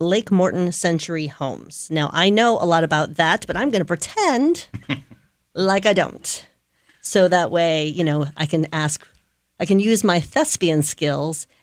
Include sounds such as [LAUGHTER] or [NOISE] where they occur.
Lake Morton Century Homes. Now, I know a lot about that, but I'm going to pretend [LAUGHS] like I don't. So that way, you know, I can ask, I can use my thespian skills